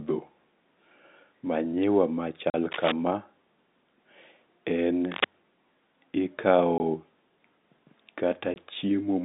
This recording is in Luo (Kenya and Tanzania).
manyiwa machal kama en ikawo kata chiemo